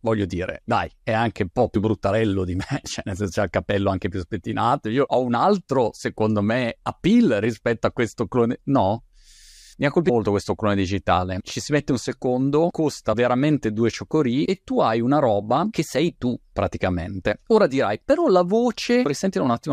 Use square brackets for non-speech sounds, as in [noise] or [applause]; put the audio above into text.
voglio dire, dai, è anche un po' più bruttarello di me, [laughs] cioè nel senso c'ha il capello anche più spettinato. Io ho un altro, secondo me, appeal rispetto a questo clone. No, mi ha colpito molto questo clone digitale. Ci si mette un secondo, costa veramente due cioccorì e tu hai una roba che sei tu praticamente. Ora dirai, però la voce, vorrei sentire un attimo